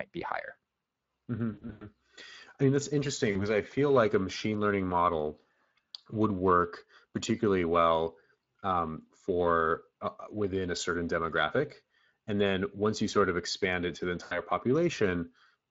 might be higher. Mm-hmm, mm-hmm. I mean, that's interesting because I feel like a machine learning model would work particularly well um, for uh, within a certain demographic. And then once you sort of expand it to the entire population,